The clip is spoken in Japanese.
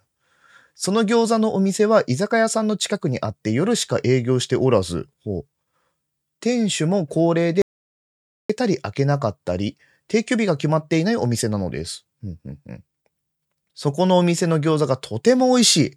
その餃子のお店は居酒屋さんの近くにあって夜しか営業しておらず、ほう。店主も高齢でけたり開けなかったり、定休日が決まっていないお店なのです。うんうん、そこのお店の餃子がとても美味しい。